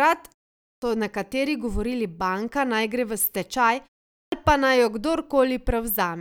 Takrat so nekateri govorili banka naj gre v stečaj, al pa naj jo kdorkoli prevzame.